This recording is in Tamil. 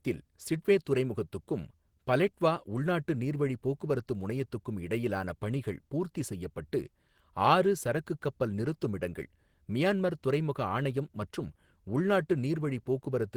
சிட்வே துறைமுகத்துக்கும் பலெட்வா உள்நாட்டு நீர்வழி போக்குவரத்து முனையத்துக்கும் இடையிலான பணிகள் பூர்த்தி செய்யப்பட்டு, ஆறு சரக்கு கப்பல் நிறுத்துமிடங்கள் மியான்மர் துறைமுக ஆணையம் மற்றும் உள்நாட்டு நீர்வழி போக்குவரத்து